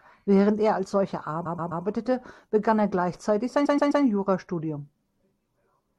Während er als solcher arbeitete, begann er gleichzeitig sein Jura-Studium.